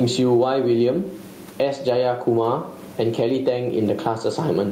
Siew Wai William S Jayakumar and Kelly Tang in the class assignment